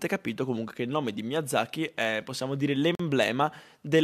capito comunque che il nome di Miyazaki è, possiamo dire, l'emblema del,